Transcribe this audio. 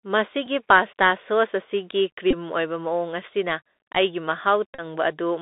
ꯃꯁꯤꯒꯤ pasta sauce ꯑꯁꯤꯒꯤ cream ꯑꯣꯏꯕ ꯃꯑꯣꯡ ꯑꯁꯤꯅ ꯑꯩꯒꯤ ꯃꯍꯥꯎ ꯇꯪꯕ ꯑꯗꯨ